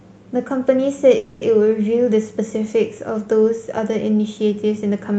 the company said it would reveal the specifics of those other initiatives in the coming